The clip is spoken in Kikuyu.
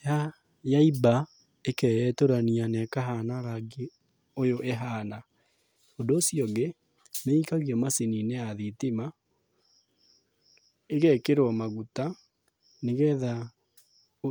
yaimba ĩkeetũrania na ĩkahana rangi ũyũ ĩhana. Ũndũ ũcio ũngĩ, nĩ ĩikagio macini-inĩ ya thitima, ĩgekĩrwo maguta, nĩgetha